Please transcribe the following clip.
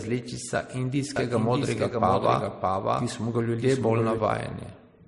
različica indijskega modrega pava, ki smo ga ljudje bolj navajeni.